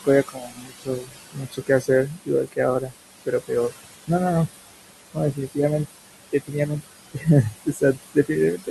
había como mucho, mucho que hacer, igual que ahora, pero peor. No, no, no, no, definitivamente, definitivamente, exacto, definitivamente